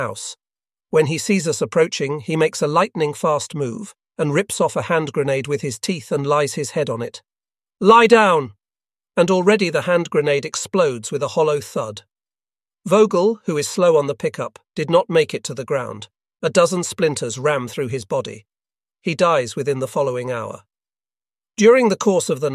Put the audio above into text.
house. When he sees us approaching, he makes a lightning fast move and rips off a hand grenade with his teeth and lies his head on it. Lie down! And already the hand grenade explodes with a hollow thud. Vogel, who is slow on the pickup, did not make it to the ground. A dozen splinters ram through his body. He dies within the following hour. During the course of the